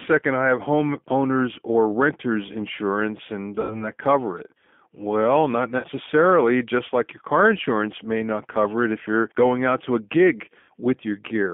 second, I have homeowners or renters insurance, and that cover it? Well, not necessarily, just like your car insurance may not cover it if you're going out to a gig with your gear.